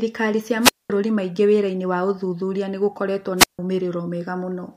thirikari cia mabũrũri mangĩ wĩra-inĩ wa ũthuthuria nĩ gũkoretwo moimĩrĩro mega mũno.